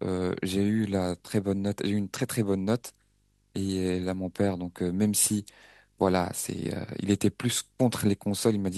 euh, j'ai eu la très bonne note, j'ai eu une très très bonne note. Et euh, là, mon père, donc euh, même si, voilà, c'est, euh, il était plus contre les consoles, il m'a dit,